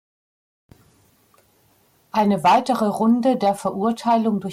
Eine weitere Runde der Verurteilung durch